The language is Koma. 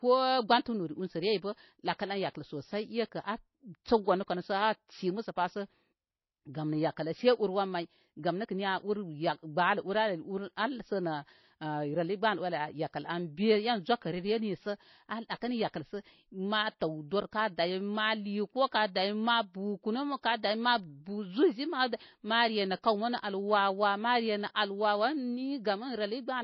gbəntunur unsərəre ay bə ɗakə ɗan yakəl sosai ekə a səw wanə kan sə a sisə musəpa sə gam nə yakəlrə se ur wan may. Gam nəkə niya, ur yakəl gbələ ur al sə nə rəl ɨ gbənə ur al yakəl an bé zokərəre sə an ɗakənə yakəl sə ma təw tor ka dayamma, ma lɨ kó sə ka dayam ma bu kunə ka dayam. Ma bu zuysyi ma. Ma re nə kaw mənə wawa ma re nə alwawan ni gam in rəl gbəna